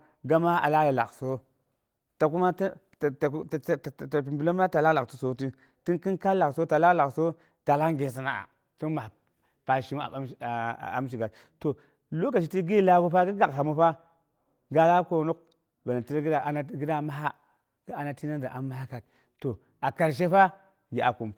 fɨmaa alak a lak soi, to gin bi lak lak soi taba gəusina ta shi mi amsigas, lokaci guyi laak'u fa gi kaksamu fa gi kak konok balatina gi yaar, a karshe fa gyaa kun